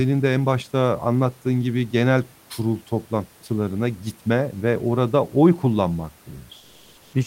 senin de en başta anlattığın gibi genel kurul toplantılarına gitme ve orada oy kullanma hakkı verir. Bir